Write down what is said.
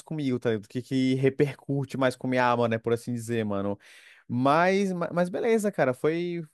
comigo, tá ligado? O que, que repercute mais com minha alma, né? Por assim dizer, mano. Mas, ma- mas beleza, cara, foi,